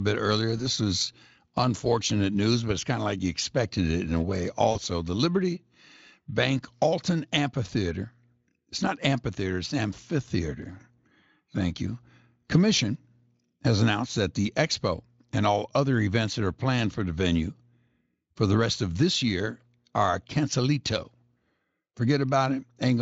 bit earlier. This was unfortunate news, but it's kind of like you expected it in a way also. The Liberty Bank Alton Amphitheater, it's not amphitheater, it's amphitheater. Thank you. Commission has announced that the expo and all other events that are planned for the venue for the rest of this year are cancelito. Forget about it. Ain't